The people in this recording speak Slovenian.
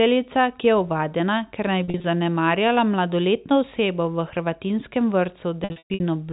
ki je ovadena, ker naj bi zanemarjala mladoletno osebo v hrvatinskem vrtcu Delfino